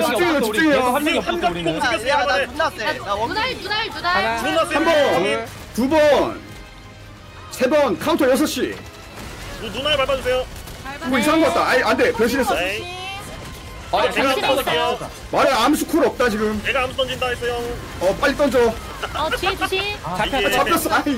집중해요, 집중해요. 한 명이 없어 야, 아, 나 존나 야, 아, 세. 나 누날 원래 하나. 한 번, 두 번, 세 번, 카운터 여섯 시. 누- 누 밟아주세요. 뭐 이상한 거 같다. 아 안돼 변신했어. 에이. 네. 아, 제가 잠시던질요 말해 암스쿨 없다 지금. 내가 암수 던진다 했어요. 어 빨리 던져. 아, 어 뒤에 조심. 아, 잡혔다. 잡혔어. 아이